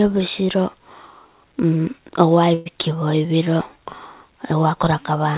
oo pesiroo oguai pikiopoi piroo egu ako rakapa